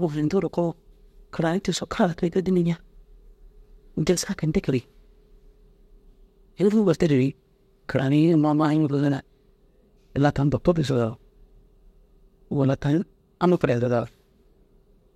findigire koo kiranii tiisoo kara kei tira dîni ñeŋ. Ini dêri saakit ini te kee bêi. Ini fûuge ru terigire bêi. Kiranii yim naana tiisoo na illaa tani dotor diisoo dagir. Wulla tani amma kira hediroo dagir.